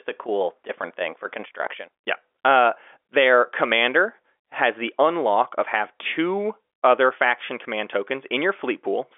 a cool, different thing for construction. Yeah. Uh, their commander has the unlock of have two other faction command tokens in your fleet pool. So